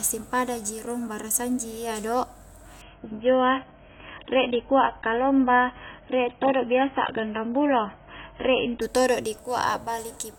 simpada ji rung barasanji iya do injoa riek dikua akkalomba rie todo biasa a'ganrang bulo riek intutodo dikua akbali ki